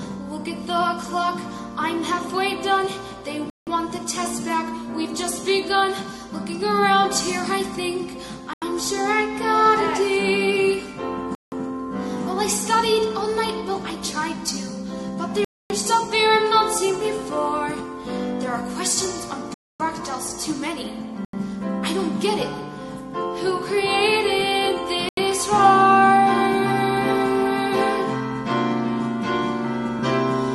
Look at the clock, I'm halfway done. They want the test back, we've just begun. Looking around here, I think I'm sure I got a D. Well, I studied all night, well, I tried to. But there's stuff here I've not seen before that's too many. I don't get it. Who created this roar?